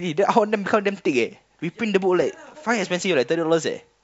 really then our one become damn thick eh we print the book like quite expensive eh ten dollars eh